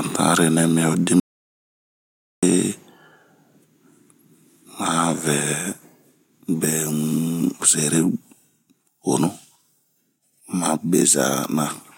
hantanrenɛmi maŋɛbe nnb serehonuma bena.